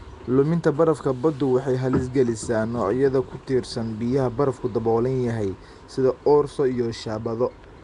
Luminta barafka baddu waxay halis gelisaa noocyada ku tiirsan biyaha barafku daboolan yahay, sida orso iyo shaabado.